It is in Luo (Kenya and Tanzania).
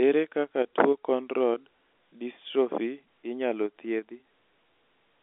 ere kaka tuo Cone rode dystrophy inyalo thiethi?